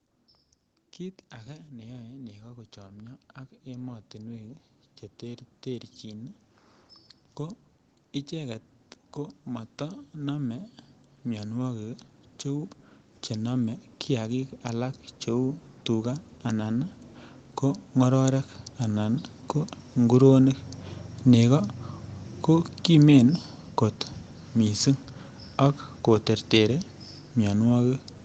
kiit akee neyoe en neko kochonyo ak emotinwek cheterterchin ko icheket ko motonome mionwokik cheuu chenome kiakik alak cheuu tukaa anan ko ng'ororek anan ko ng'uronik, nekoo ko kimen kot mising ak koterteri mionwokik